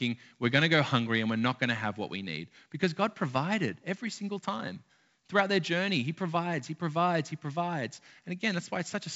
we're going to go hungry and we're not going to have what we need because God provided every single time throughout their journey. He provides, He provides, He provides. And again, that's why it's such a